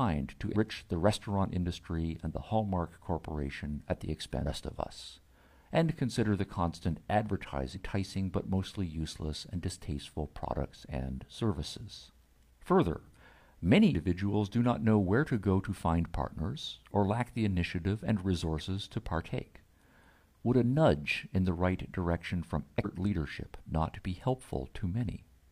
to enrich the restaurant industry and the Hallmark Corporation at the expense rest of us. And consider the constant advertising enticing but mostly useless and distasteful products and services. Further, many individuals do not know where to go to find partners or lack the initiative and resources to partake. Would a nudge in the right direction from expert leadership not be helpful to many?